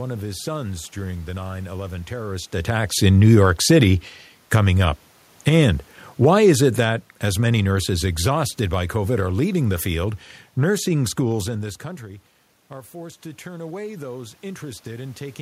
one of his sons during the 9 11 terrorist attacks in New York City, coming up. And why is it that, as many nurses exhausted by COVID are leaving the field, nursing schools in this country are forced to turn away those interested in taking